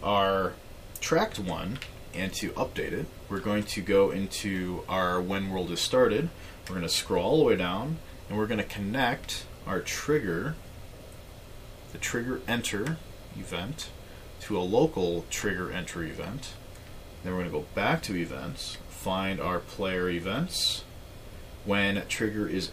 our tracked one and to update it, we're going to go into our when world is started. We're going to scroll all the way down and we're going to connect our trigger the trigger enter event to a local trigger enter event. Then we're going to go back to events, find our player events. When trigger is